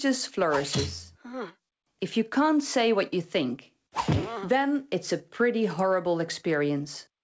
flourishes, if you can't say what you think, then it's a pretty horrible experience